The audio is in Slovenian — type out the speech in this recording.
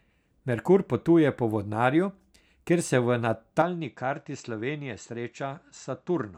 Merkur potuje po vodnarju, kjer se v natalni karti Slovenije sreča s Saturnom.